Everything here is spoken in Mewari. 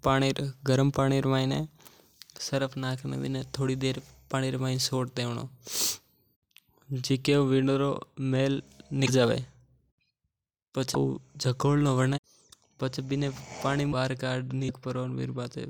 गरम पानी में सर्फ नाक ने बण में छोड़ देवणो। पाछे हउ झाकोलणो विने पाछे बण ने बाहर निकाल ने हगड़ो